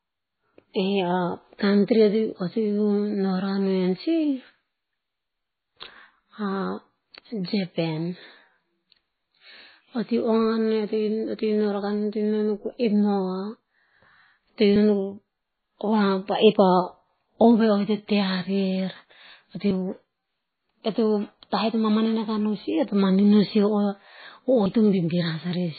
kantri te iuh nora no ensi, japan. Bati ong ne ti- ti no rakan ti no noko ep no, ti nono wa ep pah o veh o' ii to te ha rer. ta het ma mano kano no sih, to manin no sin o'oa, o'ii to bibiras arer